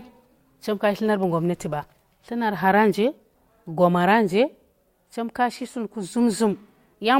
chem kashi tlumar bu gwamnati ba, tlumar khara nje, gomara nje, chem ka shi tun ku zum zum, yang